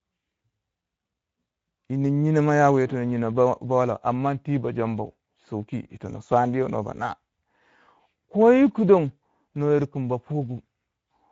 yinin nyin yino ba bawalau am man ti ba jombwi sauki yi tono swani yo nwo ba na koyiku don nuwa yir kun ba pugu